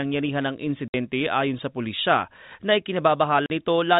pinangyarihan ng insidente ayon sa pulisya na ikinababahal nito lalo't